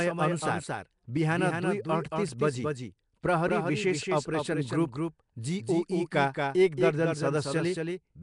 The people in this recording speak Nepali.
समयअनुसार बिहान दुई अठतिस बजी प्रहरी विशेष अपरेसन ग्रुप, जिओईका एक दर्जन सदस्यले